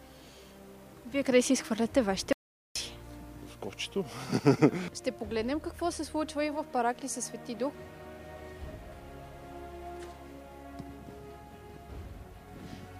Вие къде си изхвърляте вашите букуци? В ковчето. Ще погледнем какво се случва и в Паракли със Свети Дух.